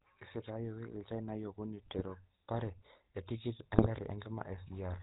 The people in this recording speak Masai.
Isitayioki ilchainai okuni teropare etikit engari enkima. SGR